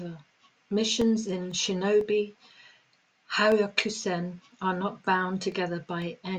missions in "Shinobi Hyakusen" are not bound together by